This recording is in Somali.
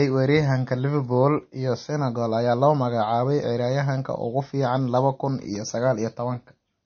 Weeraryahanka Liverpool iyo Senegal ayaa loo magacaabay ciyaaryahanka ugu fiican laba kuun iyo sagaal iyo tobaan